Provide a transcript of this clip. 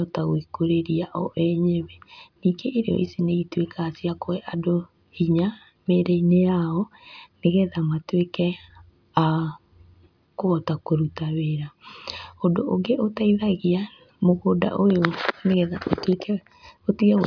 gwĩkũrĩria o enyewe. Ningĩ irio ici nĩcituĩkaga cia kũhe andũ hinya mĩrĩ-inĩ yao, nĩgetha matuĩke a, kũhota kũruta wĩra. Ũndũ ũngĩ ũteithagia, mũgũnda ũyũ nĩgetha ũtige